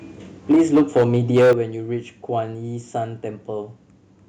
please look for Media when you reach Kuan Yin San Temple